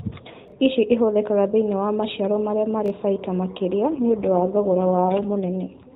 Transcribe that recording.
Ici ĩhũthĩkaga thĩinĩ wa maciaro marĩa marĩ baita makĩria nĩũndũ wa thogora wao mũnene